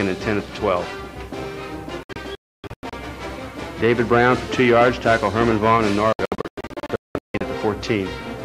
and 10 at the 12. David Brown for two yards, tackle Herman Vaughn and Norb Elbert, third and eight at the 14.